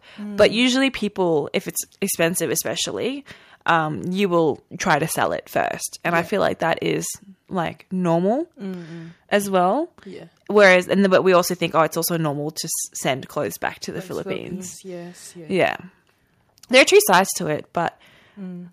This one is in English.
Mm. But usually people, if it's expensive especially, um, you will try to sell it first. And yeah. I feel like that is like normal mm as well. Yeah. Whereas, and the, but we also think, oh, it's also normal to s- send clothes back to the Philippines. Philippines. Yes. Yeah. yeah. There are two sides to it, but mm.